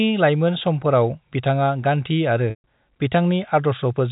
लायमोन समफोराव, बिथाङा गांधी आरो बिथांनि आदर्शफोरजों